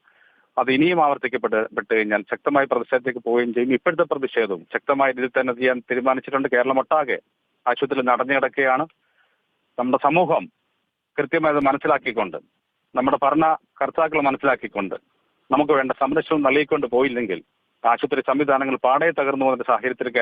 അത് ഇനിയും ആവർത്തിക്കപ്പെട്ട് കഴിഞ്ഞാൽ ശക്തമായ പ്രതിഷേധത്തേക്ക് പോവുകയും ചെയ്യും ഇപ്പോഴത്തെ പ്രതിഷേധവും ശക്തമായ രീതിയിൽ തന്നെ ചെയ്യാൻ തീരുമാനിച്ചിട്ടുണ്ട് കേരളം ഒട്ടാകെ ആശുപത്രിയിൽ നടന്നു കിടക്കുകയാണ് നമ്മുടെ സമൂഹം കൃത്യമായി മനസ്സിലാക്കിക്കൊണ്ട് നമ്മുടെ ഭരണ കർത്താക്കൾ മനസ്സിലാക്കിക്കൊണ്ട് നമുക്ക് വേണ്ട സംരക്ഷണം നൽകിക്കൊണ്ട് പോയില്ലെങ്കിൽ ആശുപത്രി സംവിധാനങ്ങൾ പാടെ തകർന്നു പോകുന്ന സാഹചര്യത്തിലേക്കായിരിക്കും